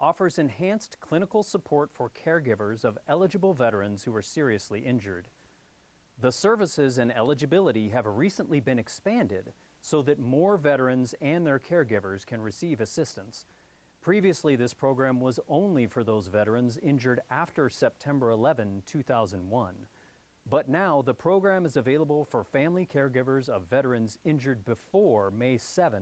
offers enhanced clinical support for caregivers of eligible veterans who are seriously injured. The services and eligibility have recently been expanded so that more veterans and their caregivers can receive assistance Previously, this program was only for those veterans injured after September 11, 2001. But now the program is available for family caregivers of veterans injured before May 7,